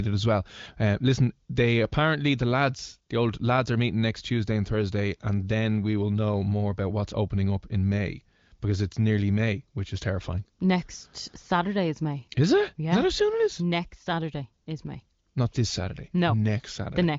it as well. Uh, listen, they apparently the lads, the old lads, are meeting next Tuesday and Thursday, and then we will know more about what's opening up in May because it's nearly May, which is terrifying. Next Saturday is May. Is it? Yeah. Is that how soon it is? Next Saturday is May. Not this Saturday. No. Next Saturday. The